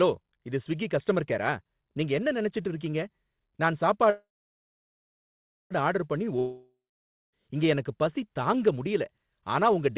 இது Swiggy customer கேரா? நீங்க என்ன நினைச்சுட்டு இருக்கீங்க! நான் சாப்பாடு ஆர்டர் பண்ணி இங்க எனக்கு பசி தாங்க முடியல, ஆனா உங்க